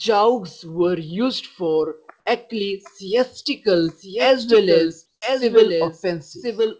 Jougs were used for ecclesiastical as well as civil offences.